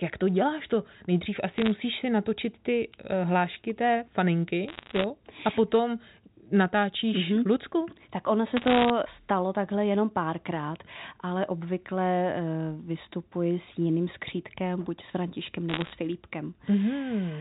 jak to děláš? To nejdřív asi musíš si natočit ty hlášky té faninky, jo? A potom natáčíš mm-hmm. Lucku? Tak ono se to stalo takhle jenom párkrát, ale obvykle uh, vystupuji s jiným skřítkem, buď s Františkem nebo s Filipkem. Mm-hmm.